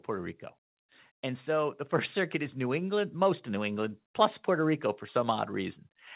Puerto Rico. And so the First Circuit is New England, most of New England, plus Puerto Rico for some odd reason.